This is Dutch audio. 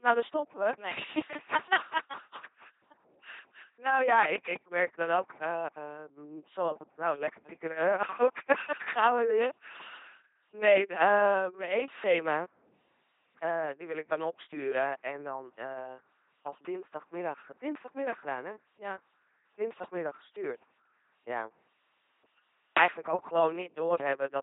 nou dan stoppen we. Nee. Nou ja, ik, ik merk dan ook, eh, ehm, zo, nou lekker drie keer uh, ook, gaan we weer. Nee, eh, mijn eetschema, die wil ik dan opsturen en dan pas dinsdagmiddag, dinsdagmiddag gedaan hè? Ja, dinsdagmiddag gestuurd. Ja, eigenlijk ook gewoon niet doorhebben dat